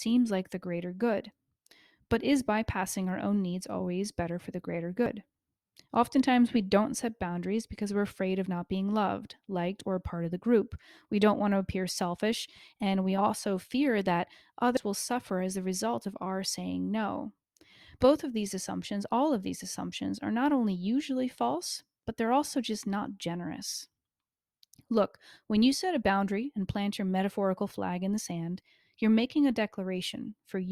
seems like the greater good. But is bypassing our own needs always better for the greater good? Oftentimes, we don't set boundaries because we're afraid of not being loved, liked, or a part of the group. We don't want to appear selfish, and we also fear that others will suffer as a result of our saying no. But both of these assumptions, all of these assumptions, are not only usually false, but they're also just not generous. Look, when you set a boundary and plant your metaphorical flag in the sand, you're making a declaration for